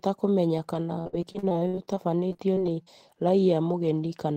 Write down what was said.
kũmenya kana wĩkinaĩ ũtabanĩtio nĩ raiya mũgeni kana